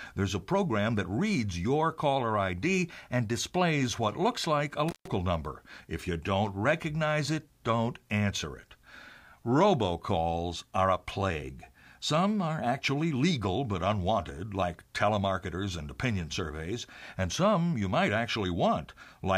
There's a program that reads your caller ID and displays what looks like a local number. If you don't recognize it, don't answer it. Robocalls are a plague. Some are actually legal but unwanted, like telemarketers and opinion surveys, and some you might actually want, like